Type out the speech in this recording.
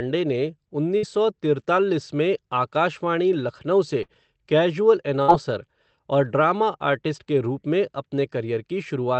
पांडे ने, उन्नीस सौ तिर्तालिस में आकाशवाणी लखनऊ से कैज़ुअल एनाउंसर, और ड्रामा आर्टिस्ट के रूप में, अपने करियर की शुरुआत